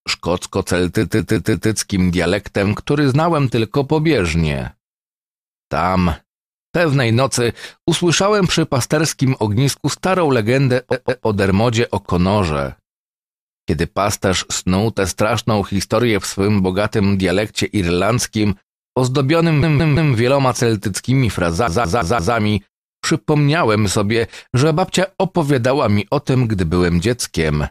szkocko-celtyckim dialektem, który znałem tylko pobieżnie. Tam, pewnej nocy, usłyszałem przy pasterskim ognisku starą legendę o Dermodzie o Konorze. Kiedy pasterz snuł tę straszną historię w swym bogatym dialekcie irlandzkim, ozdobionym wieloma celtyckimi frazami, Przypomniałem sobie, że babcia opowiadała mi o tym, gdy byłem dzieckiem,